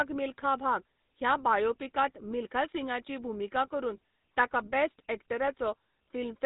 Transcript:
मिलखा भाग' ह्या बायोपिकांत मिल्खा सिंगाची भुमिका करून ताका बेस्ट एक्टराचो फिल्मफेअर